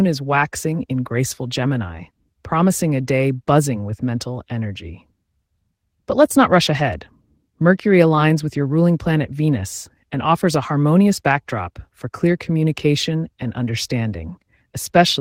is waxing in graceful Gemini, promising a day buzzing with mental energy. But let's not rush ahead. Mercury aligns with your ruling planet Venus and offers a harmonious backdrop for clear communication and understanding, especially